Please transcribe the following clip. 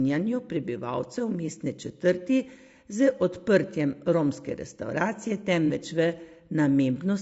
prebivalcev mestne četrti z odprtjem romske restavracije temveč v namembnosti